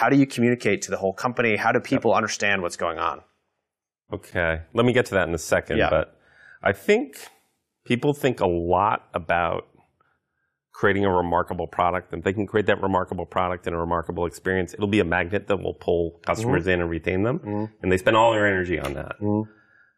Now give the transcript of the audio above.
How do you communicate to the whole company? How do people yep. understand what's going on? Okay, let me get to that in a second. Yeah. But I think people think a lot about creating a remarkable product. And if they can create that remarkable product and a remarkable experience, it'll be a magnet that will pull customers mm-hmm. in and retain them. Mm-hmm. And they spend all their energy on that. Mm-hmm.